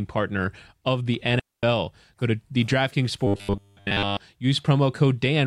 partner of the NFL. Go to the DraftKings Sportsbook app now. Use promo code Dan